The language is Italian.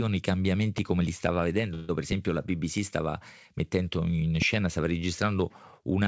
i cambiamenti come li stava vedendo. Per esempio la BBC stava mettendo in scena, stava registrando